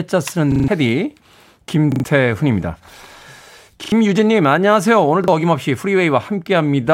쓰는 테디, 김태훈입니다. 김유진님, 안녕하세요. 오늘도 어김없이 프리웨이와 함께